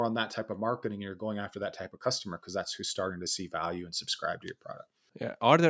on that type of marketing and you're going after that type of customer because that's who's starting to see value and subscribe to your product yeah are there